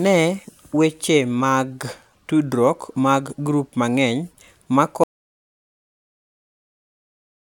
ine weche mag tudruok mag grup mang�eny ma konyo